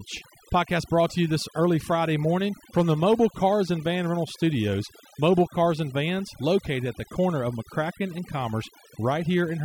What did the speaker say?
Podcast brought to you this early Friday morning from the Mobile Cars and Van Rental Studios. Mobile Cars and Vans, located at the corner of McCracken and Commerce, right here in